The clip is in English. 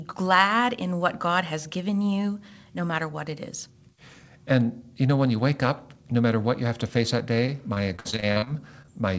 glad in what God has given you, no matter what it is. And you know, when you wake up, no matter what you have to face that day my exam, my